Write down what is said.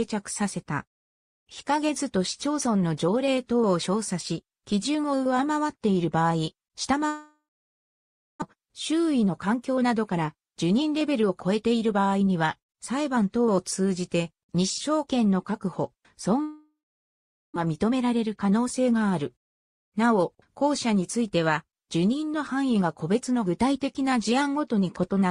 着させた日陰図と市町村の条例等を調査し、基準を上回っている場合、下回も、周囲の環境などから受任レベルを超えている場合には、裁判等を通じて日照権の確保、損が認められる可能性がある。なお、後者については、受任の範囲が個別の具体的な事案ごとに異な